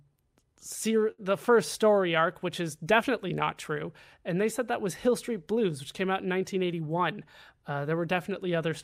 ser- the first story arc, which is definitely not true. And they said that was Hill Street Blues, which came out in 1981. Uh, there were definitely other